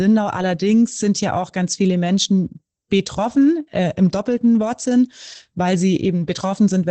Lindau, allerdings sind ja auch ganz viele Menschen betroffen äh, im doppelten Wortsinn, weil sie eben betroffen sind,